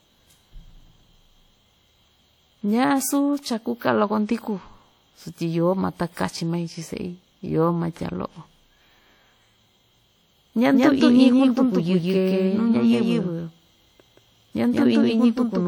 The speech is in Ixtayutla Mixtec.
ñasuu cha‑kuká loko‑ndi kuu sutyi yoo ma takachi mai chii se'i iyo ma tya lo'o, ñandu iñi kunduku yɨke nuu ñayɨvɨ ñanduu iñi kunduku